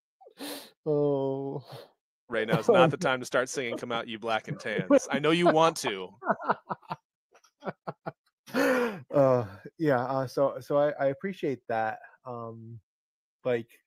oh. Right now is not the time to start singing "Come Out You Black and Tans." I know you want to uh, yeah. Uh, so so I, I appreciate that. Um, like,